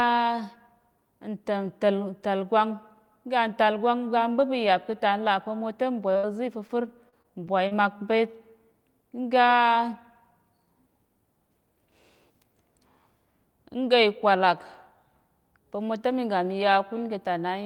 ga ntalgwang, n ga ntalgwang n ga n ɓəp ìyap ka̱ ta, n là mwo te mwai oza̱ ifəfə́r. Mbwai mak byét. n ga ìkwalàk, pa̱ mwo te mi ga mi ya akún ka̱ ta na n